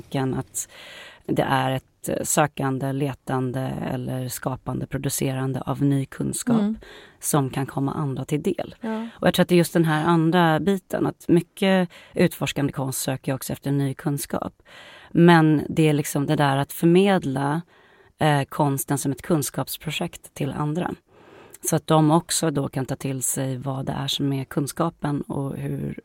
tanken att det är ett eh, sökande, letande eller skapande, producerande av ny kunskap mm. som kan komma andra till del. Ja. Och jag tror att det är just den här andra biten, att mycket utforskande konst söker också efter ny kunskap. Men det är liksom det där att förmedla eh, konsten som ett kunskapsprojekt till andra. Så att de också då kan ta till sig vad det är som är kunskapen och hur,